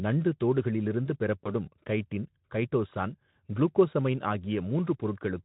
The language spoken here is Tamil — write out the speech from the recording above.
நண்டு தோடுகளிலிருந்து பெறப்படும் கைடின் கைடோசான் க்ளுகோஸமைன் ஆகிய மூன்று பொருட்களுக்கும்